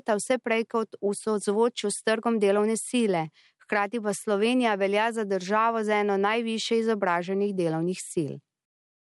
leta vse prej kot v sozvočju s trgom delovne sile, hkrati pa Slovenija velja za državo z eno najvišje izobraženih delovnih sil.